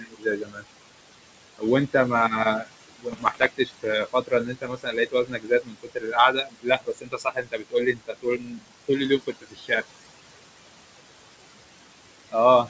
يعني زي زمان وانت ما ما احتجتش في فتره ان انت مثلا لقيت وزنك زاد من كتر القعده لا بس انت صح انت بتقولي انت طول طول اليوم كنت في الشارع اه